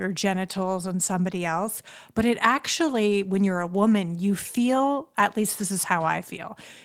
genitals and somebody else, but it actually, when you're a woman, you feel, at least this is how I feel,